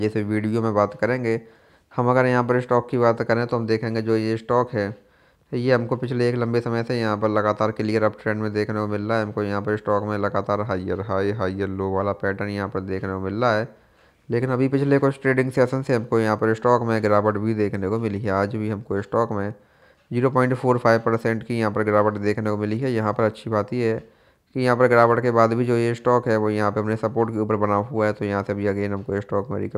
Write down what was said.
जैसे वीडियो में बात करेंगे हम अगर यहाँ पर स्टॉक की बात करें तो हम देखेंगे जो ये स्टॉक है ये हमको पिछले एक लंबे समय से यहाँ पर लगातार क्लियर अप ट्रेंड में देखने को मिल रहा है हमको यहाँ पर स्टॉक में लगातार हाइयर हाई हाइयर लो वाला पैटर्न यहाँ पर देखने को मिल रहा है लेकिन अभी पिछले कुछ ट्रेडिंग सेशन से हमको यहाँ पर स्टॉक में गिरावट भी देखने को मिली है आज भी हमको स्टॉक में zero point four five percent की यहाँ पर गिरावट देखने को मिली है यहाँ पर अच्छी बात यह है कि यहाँ पर गिरावट के बाद भी जो ये स्टॉक है वो यहाँ पे अपने सपोर्ट के ऊपर बना हुआ है तो यहाँ से भी अगेन हमको स्टॉक में रिकवरी